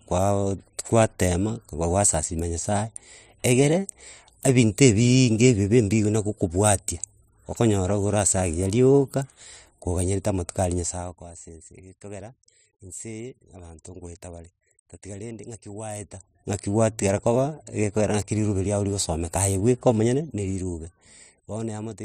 kwaooot kwatema, koba gwasasima nyasaye, egere ebintoooo ebinge ebibe mbina gokobwatia okonyora ore ase agiya rioka koganyerete amatuko aria nyasaye agokoa ase ense, egekogera ense eye, abanto goeta bare, ototaiga rende, ng'aki gwaeta, ng'aki gwatigara koba, egekogera ng'aki rirube riago rigosomeka, aye bweka omonyene na erirube. Bono eamate